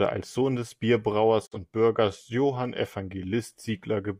als Sohn des Bierbrauers und Bürgers Johann Evangelist Ziegler